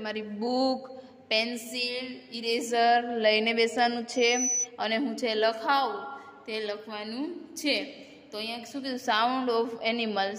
તમારી book pencil eraser લઈને બેસવાનું છે અને હું છે લખાવું તે લખવાનું છે તો અહીંયા શું કીધું સાઉન્ડ ઓફ એનિમલ્સ